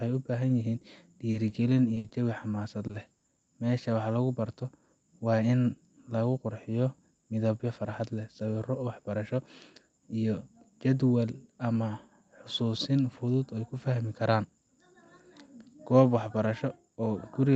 waxay u baahan yihiin dhiirrigelin iyo jawi xamaasad leh. Meesha wax lagu barto waa in lagu qurxiyaa midabyo farxad leh, sawirro waxbarasho ah, iyo jadwal ama xusuusin fudud oo ay fahmi karaan. Goob waxbarasho oo guriga